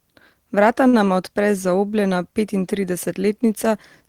Vrata nama odpre zaobljena petintridesetletnica